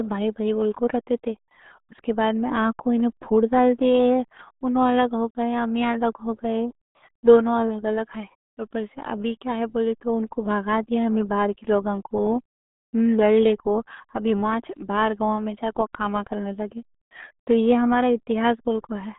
بھائی بھائی بولکو رہتے تھے۔ اس کے بعد میں انہوں پھوٹ ڈال دیے، انوں الگ ہو گئے، ہم الگ ہو گئے، دونوں الگ الگ ہے۔ اور پھر سے ابھی کیا ہے بولے تو ان کو بھگا دیا، ہم باہر کے لوگاں کوں لڑ لے کو۔ ابھی باہر گاؤں میں جا کے کام کرنے لگے۔ تو یہ ہمارا اتہاس بولکو ہے،